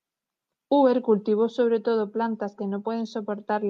Huber cultivó sobre todo plantas que no pueden soportar